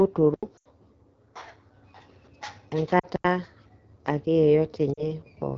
botorok enkata ake yeyote enye